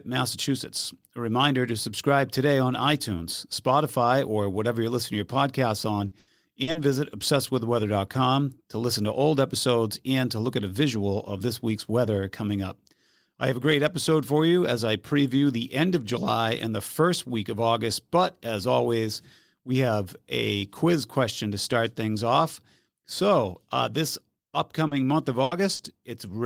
Massachusetts. A reminder to subscribe today on iTunes, Spotify, or whatever you're listening to your podcasts on, and visit obsessedwiththeweather.com to listen to old episodes and to look at a visual of this week's weather coming up. I have a great episode for you as I preview the end of July and the first week of August. But as always, we have a quiz question to start things off. So, uh, this upcoming month of August, it's